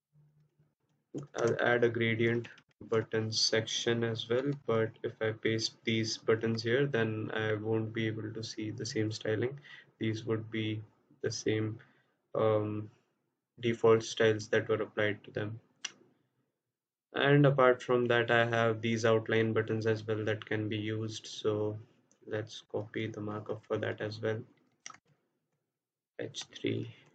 I'll add a gradient button section as well but if I paste these buttons here then I won't be able to see the same styling these would be the same um, default styles that were applied to them and apart from that I have these outline buttons as well that can be used so let's copy the markup for that as well h3